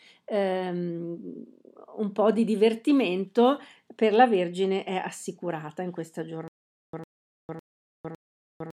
ehm, un po' di divertimento per la Vergine è assicurata in questa giornata. Bilancia.